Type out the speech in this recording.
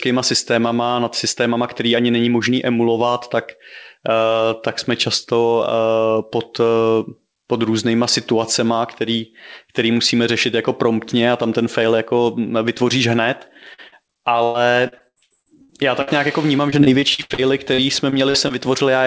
systémama, nad systémama, který ani není možný emulovat, tak, eh, tak jsme často pod pod různýma situacema, který, který musíme řešit jako promptně a tam ten fail jako vytvoříš hned, ale já tak nějak jako vnímám, že největší faily, který jsme měli, jsem vytvořil já